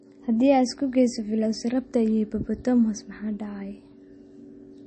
Haddii aad isku geyso velociraptor iyo hippopotamus maxaa dhacaya?